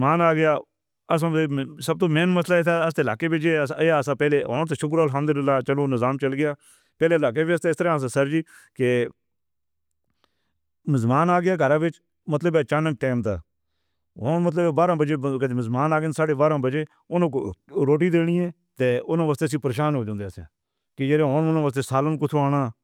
نظام آ گیا اَسّاں وی سب تو مین مطلب ہے تھا آج تو لا کے بھیجے۔ ایہہ ایسا پہلے چلو نظام چل گیا، پہلے لا کے پے سر جیکے۔ اوہ مطلب بارا بجے، ساڑے بارا بجے اُنکو روٹی دینی ہے تو پریشان ہو جاندے نے کے